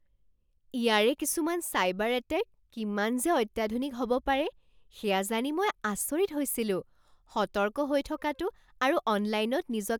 ইয়াৰে কিছুমান cyber attack কিমান যে অত্যাধুনিক হ'ব পাৰে সেয়া জানি মই আচৰিত হৈছিলোঁ। সতৰ্ক হৈ থকাটো আৰু অনলাইনত নিজকে